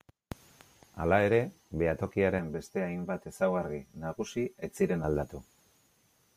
Hala ere, behatokiaren beste hainbat ezaugarri nagusi ez ziren aldatu.